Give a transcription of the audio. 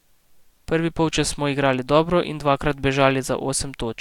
Prvi polčas smo igrali dobro in dvakrat bežali za osem točk.